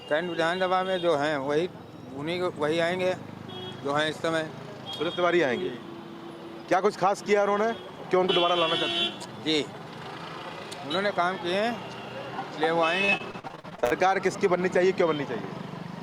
cantt विधानसभा में जो हैं वही उन्हीं को वही आएंगे जो हैं इस समय सूरज तिवारी आएंगे क्या कुछ खास किया उन्होंने क्यों उनको दोबारा लाना चाहते हैं जी उन्होंने काम किए हैं इसलिए वो आएंगे सरकार किसकी बननी चाहिए क्यों बननी चाहिए